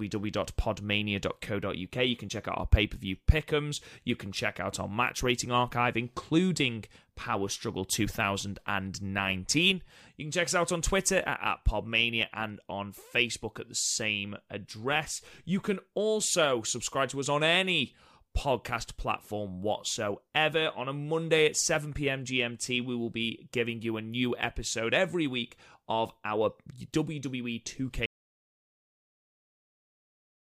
www.podmania.co.uk. You can check out our pay per view pickums. You can check out our match rating archive, including Power Struggle 2019. You can check us out on Twitter at, at, Podmania and on Facebook at the same address. You can also subscribe to us on any podcast platform whatsoever. On a Monday at 7 p.m. GMT, we will be giving you a new episode every week of our WWE 2K19 universe